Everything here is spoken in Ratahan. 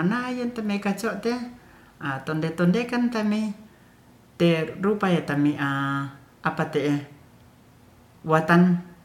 manaen temeikaco tetonde-tondekan tami'te rupaya tami'a apa te'e watan-